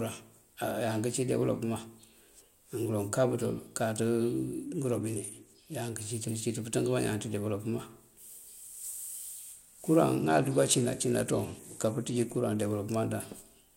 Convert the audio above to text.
kuraŋ. ayáank cí dewëlopëman? Ngëloŋ kab ţul káaţ ngërobine ayáank cíţ pëţënk bañaan ţí dewëlopëman. Kuraŋ ŋal duka cí kací naţoon mënká pëţíj kuraŋ dewëlopëman daŋ.